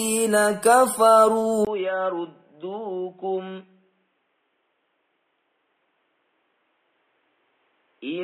كفروا يردوكم